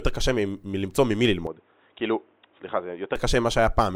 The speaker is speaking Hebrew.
יותר קשה מלמצוא ממי ללמוד. כאילו, סליחה, זה יותר קשה ממה שהיה פעם,